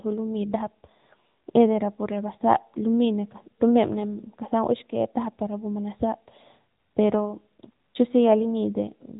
juy lumey ndajap es de rapu re basap lumey tumem ne kasau nguex que es ndajap pa rapu manasap pero chu si ya limy de